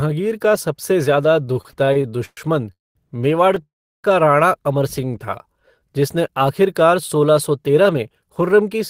जहांगीर का सबसे ज़्यादा दुःखदायी दुश्मन मेवाड़ का राणा, अमर सिंह था, जिसने आखिरकार सोलह सौ तेरह में खुर्रम की